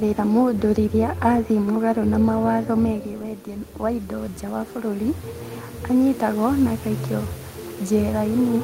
mũndũ rĩrĩa athiĩ mũgarũ na mawatho megiĩ wendia wa indo nja wa bũrũri: anyitagwo na agaikio njera-inĩ